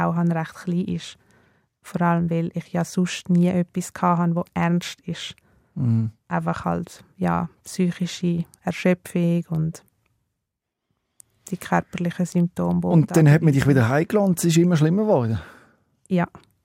auch habe, recht klein ist. Vor allem, weil ich ja sonst nie etwas hatte, wo ernst ist. Mhm. Einfach halt, ja, psychische Erschöpfung und die körperlichen Symptome. Die und dann hat man dich wieder heimgeladen es ist immer schlimmer geworden? Ja.